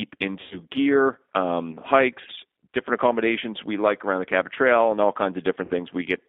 into gear, um, hikes, different accommodations we like around the Cabot Trail, and all kinds of different things we get